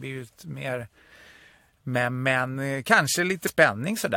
blir ju mer... Men, men eh, kanske lite spänning sådär,